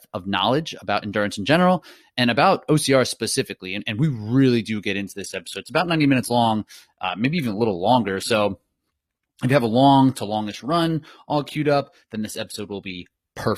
of knowledge about endurance in general and about OCR specifically. And, and we really do get into this episode. It's about 90 minutes long, uh, maybe even a little longer. So if you have a long to longish run all queued up, then this episode will be